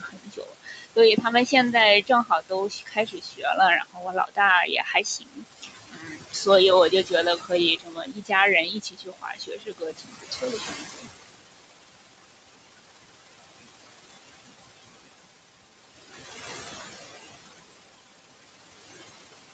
很久了。所以他们现在正好都开始学了，然后我老大也还行，嗯，所以我就觉得可以这么一家人一起去滑雪，是个挺不错的选择。